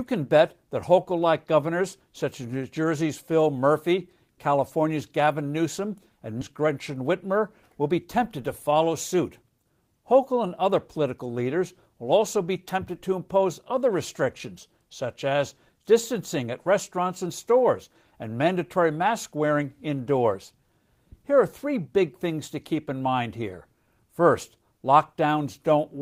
can bet that Hochul like governors such as New Jersey's Phil Murphy, California's Gavin Newsom, and Gretchen Whitmer will be tempted to follow suit. Hochul and other political leaders will also be tempted to impose other restrictions, such as distancing at restaurants and stores and mandatory mask wearing indoors. Here are three big things to keep in mind here. First, lockdowns don't